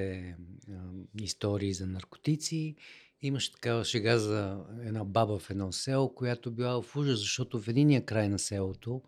истории за наркотици. Имаше такава шега за една баба в едно село, която била в ужас, защото в единия край на селото